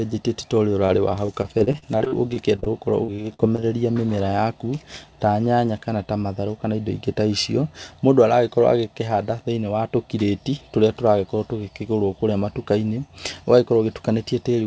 ũgĩcenjetie, ti ta ũrĩa warĩ wa hau kabere. Ta rĩu ũgĩkĩenda gũgĩkorwo ũgĩgĩkomereria mĩmera yaku, ta nyanya kana ta matharũ kana indo ingĩ ta icio, mũndũ aragĩkorwo akĩhanda thĩinĩ wa tũkirĩti, tũrĩa tũragĩkorwo tũkĩgũrwo kũũria matuka-inĩ. Ugagĩkorwo ũtukanĩtie tĩĩri